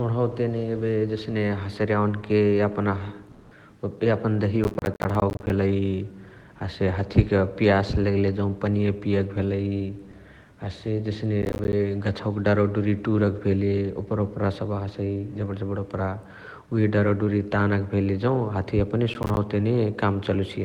सोण्हवा तेने एबे जस्ने हसारीयाउन्के यापन्, यापन दहिया ओपरा चण्हाओके भेलइ, हसे हथिक पियास लगले जौ पनिय पियके भेलइ । हसे जस्ने एबे गछओक डरवा डुरिय टुरके भेले, ओपरा ओपरा सबह हसइ । जबण जबण ओपरा उहे डरवा डुरिय तानके भेले जौ हथिय एपने सोण्हवा तेने काम चलोसिय